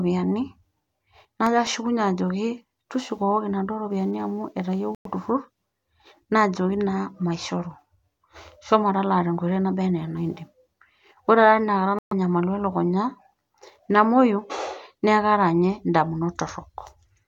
ropiyiani, najo ashukunye ajoki tushukoki inaduoo ropiyiani amu etayieuwua olturur. naajoki naa maishoru, shomo talaa tenkoitoi naba anaa enidim, ore taa teina kata naanyamalu elukunya namuoyu, neku kaata ninye damunot torok.